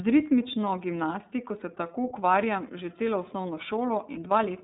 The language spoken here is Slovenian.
Z ritmično gimnastiko se tako ukvarjam že celo osnovno šolo in dva